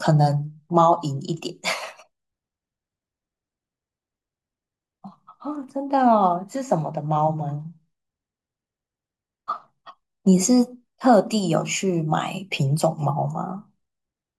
可能猫赢一点。哦，真的哦，是什么的猫吗？你是特地有去买品种猫吗？